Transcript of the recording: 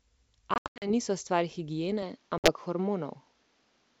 Akne niso stvar higiene, ampak hormonov.